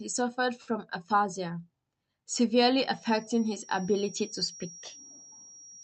he suffered from aphasia, severely affecting his ability to speak.